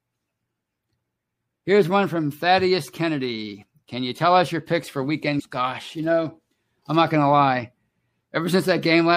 Here's one from Thaddeus Kennedy. Can you tell us your picks for weekend Gosh, you know, I'm not gonna lie. Ever since that game last